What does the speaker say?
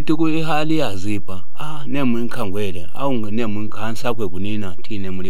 kuuhali ya zipa. Haa, nemu mwinka mwele. Aungu nemu mwinka ansaku egunina, tine